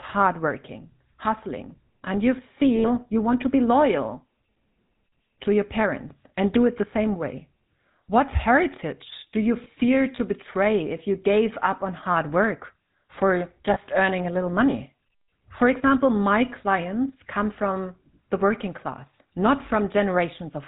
hardworking, hustling, and you feel you want to be loyal to your parents and do it the same way? What heritage do you fear to betray if you gave up on hard work for just earning a little money? For example, my clients come from the working class, not from generations of